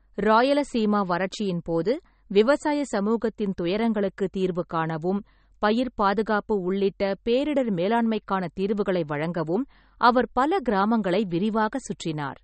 ராயலசீமா வறட்சியின் போது, விவசாயச் சமூகத்தின் துயரங்களுக்கு தீர்வு காணவும், பயிர்ப் பாதுகாப்பு உள்ளிட்ட பேரிடர் மேலாண்மைக்கான தீர்வுகளை வழங்கவும் அவர் பல கிராமங்களை விரிவாகச் சுற்றினார்.